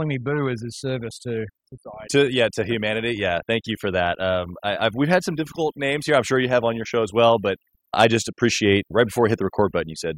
me boo is a service to society. To yeah, to humanity. Yeah, thank you for that. Um, I, have we've had some difficult names here. I'm sure you have on your show as well, but I just appreciate right before I hit the record button, you said